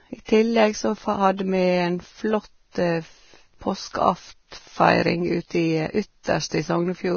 I tillegg så fa hadde vi en flott f påskeaftenfeiring uti ytterst i Sognefjorden.